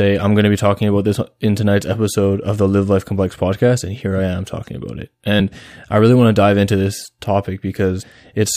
say, I'm going to be talking about this in tonight's episode of the Live Life Complex podcast. And here I am talking about it. And I really want to dive into this topic because it's